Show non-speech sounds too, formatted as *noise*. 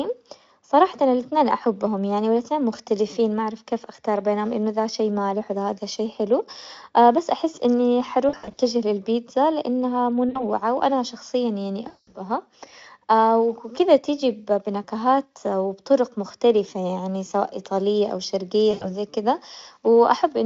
صراحة الاثنين احبهم يعني والاثنين مختلفين ما اعرف كيف اختار بينهم انه ذا شي مالح واذا هذا شي حلو، *hesitation* بس احس اني حروح واتجه للبيتزا لانها منوعة وانا شخصيا يعني احبها، *hesitation* وكذا بنكهات وبطرق مختلفة يعني سواء ايطالية او شرقية زي كذا، واحب